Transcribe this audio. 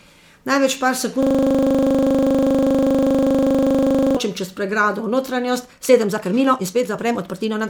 Največ par sekund skočim čez pregrado v notranjost, sedem za krmilo in spet zaprem odprtino nad